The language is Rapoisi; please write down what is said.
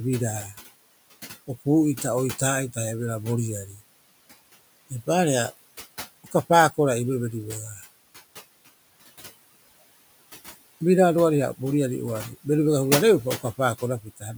biraa, okuu'ita, oitaa'ita, haia biraa bo riari. Eipaareha, uka paakora ibeberi begaa. Biraa roari ha bo riari oari, beru bega hurareupa uka paakora pita,